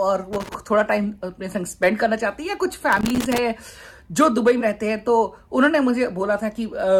और वो थोड़ा टाइम अपने संग स्पेंड करना चाहते हैं या कुछ फैमिलीज है जो दुबई में रहते हैं तो उन्होंने मुझे बोला था कि